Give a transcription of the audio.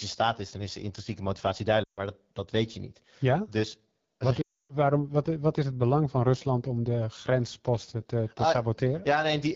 staat is, dan is de intrinsieke motivatie duidelijk, maar dat, dat weet je niet. Ja? Dus wat, waarom, wat, wat, is het belang van Rusland om de grensposten te, te ah, saboteren? Ja, nee, in die,